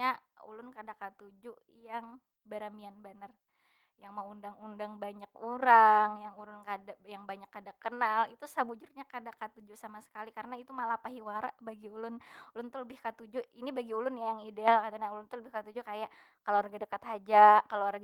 ulun kada katuju yang baramian banar. Yang meundang- undang banyak urang, yang urang kada, yang banyak kada kenal. Itu sabujurnya kada katuju sama sakali. Karena itu malapahi wara bagi ulun. Ulun tu labih katuju, ini bagi ulun ni ya yang ideal kaytu nah. Ulun tu labih katuju kaya kaluarga dekat haja, kaluarga